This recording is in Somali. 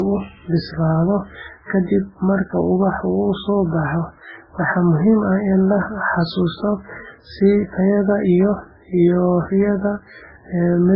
uu u bislaado kadib marka ubaxa uu soo baxo. Waxaa muhiim ah in la xasuusto in tayada iyo tirada